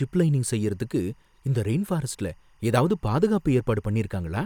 zip lining செய்யறதுக்கு இந்த ரெயின்ஃபாரஸ்ட்ல ஏதாவது பாதுகாப்பு ஏற்பாடு பண்ணிருக்காங்களா